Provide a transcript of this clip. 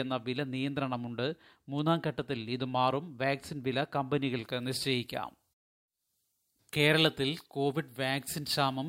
വില നിയന്ത്രണമുണ്ട് മൂന്നാം ഘട്ടത്തിൽ ഇത് മാറും വാക്സിൻ വില കമ്പനികൾക്ക് നിശ്ചയിക്കാം കേരളത്തിൽ കോവിഡ് വാക്സിൻ ക്ഷാമം